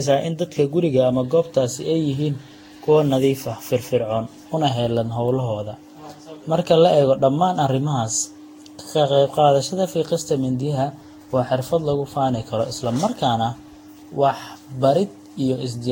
in dadka guriga ama goobtaasi ay yihiin kuwo nadiif ah, firfircoon, una heelan hawlahooda. Marka la eego dhammaan arrimahaas, ka qayb qaadashada fiiqista mindiyaha waa xirfad lagu faani karo, isla markaana waxbarid iyo is